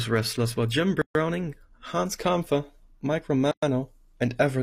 wrestlers were Jim Browning, Hans Kampfer, Mike Romano and Everette